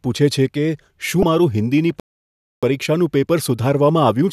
પૂછે છે કે, શું મારું હિન્દીની પરીક્ષાનું પેપર સુધારવામાં આવ્યું